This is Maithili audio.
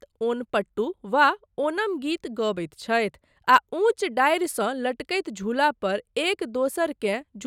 ओणपट्टू, वा ओनम गीत गबैत छथि, आ ऊँच डारिसँ लटकैत झूलापर एक दोसरकेँ